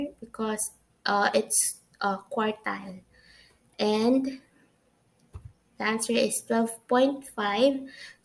because uh, it's a quartile and the answer is 12.5